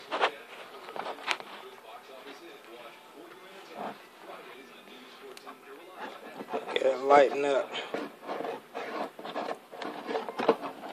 it lighten up.